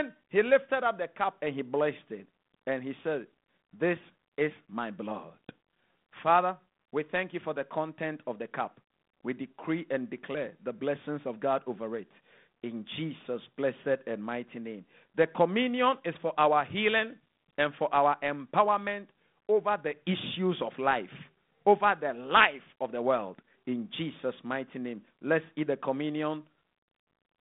he lifted up the cup and he blessed it. And he said, This is my blood. Father, we thank you for the content of the cup. We decree and declare the blessings of God over it. In Jesus' blessed and mighty name. The communion is for our healing and for our empowerment over the issues of life, over the life of the world. In Jesus' mighty name. Let's eat the communion